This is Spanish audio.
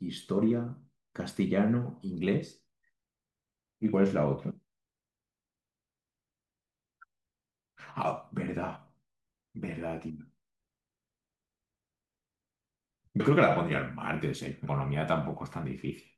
historia, castellano, inglés. ¿Y cuál es la otra? Ah, verdad, verdad, tío. Yo creo que la pondría el martes, ¿eh? Economía tampoco es tan difícil.